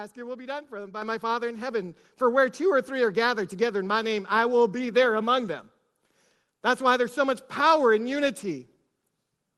it will be done for them by my Father in heaven. For where two or three are gathered together in my name, I will be there among them. That's why there's so much power in unity.